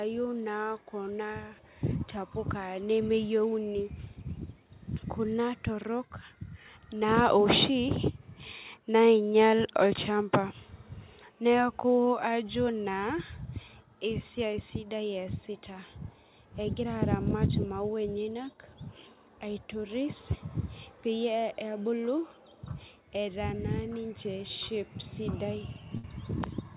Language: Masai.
naa kuuna tapuka nemeyieuni. Kuuna torok naa ooshi nainyial olchamba. Aajo naa esiai sidai easita egira aramat imaua enyenak, aitoris, peyie ebulu eeta naaa ninche shape sidai.